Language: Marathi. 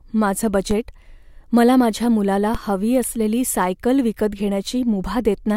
माझं बजेट मला माझ्या मुलाला हवी असलेली सायकल विकत घेण्याची मुभा देत